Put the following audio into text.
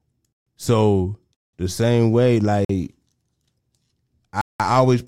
So the same way, like I always